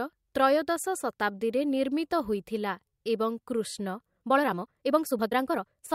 ତ୍ରୟୋଦଶ ଶତାବ୍ଦୀରେ ନିର୍ମିତ ହୋଇଥିଲା, ଏବଂ କୃଷ୍ଣ, ବଳରାମ ଏବଂ ସୁଭଦ୍ରାଙ୍କର